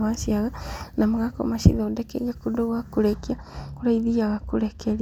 wa ciaga, na magakorwo macithondekeire kũndũ gwa kũrekia, kũrĩa ithiaga kũrekeria